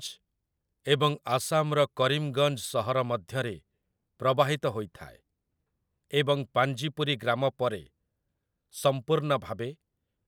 ଏବଂ ଆସାମର କରିମ୍‌ଗଞ୍ଜ୍ ସହର ମଧ୍ୟରେ ପ୍ରବାହିତ ହୋଇଥାଏ ଏବଂ ପାଞ୍ଜିପୁରୀ ଗ୍ରାମ ପରେ ସମ୍ପୂର୍ଣ୍ଣ ଭାବେ